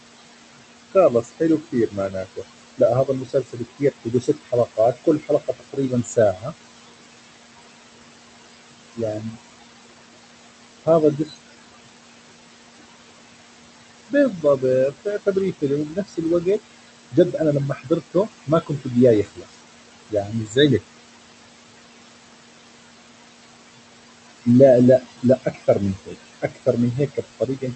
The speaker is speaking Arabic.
خلص حلو كثير معناته لا هذا المسلسل كثير حلو ست حلقات كل حلقة تقريبا ساعة يعني هذا قصة بالضبط تعتبريه فيلم وبنفس الوقت جد أنا لما حضرته ما كنت بدي إياه يخلص يعني زعلت لا لا لا أكثر من هيك أكثر من هيك بطريقة أنت ما